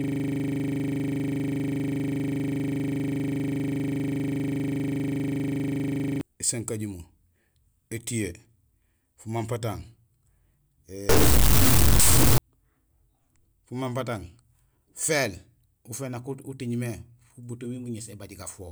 ésankajumo, étiyee, fumampatang, é fumampatang, féél ufé nak uting mé butumi buŋéés ébaaj gafooŋ.